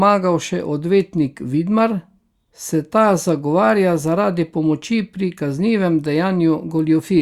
pomagal še odvetnik Vidmar, se ta zagovarja zaradi pomoči pri kaznivem dejanju goljufije.